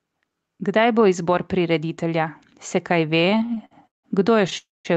Kdaj bo izbor prireditelja, se kaj ve, kdo je še